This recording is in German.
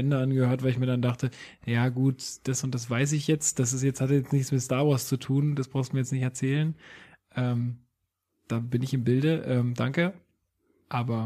Ende angehört, weil ich mir dann dachte, ja gut, das und das weiß ich jetzt, das ist jetzt, hat jetzt nichts mit Star Wars zu tun, das brauchst du mir jetzt nicht erzählen. Ähm, da bin ich im Bilde, ähm, danke. Aber